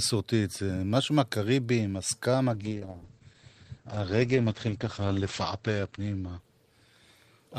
המסורתית, זה משהו מהקריבים, הסקה מגיע, הרגע מתחיל ככה לפעפע פנימה.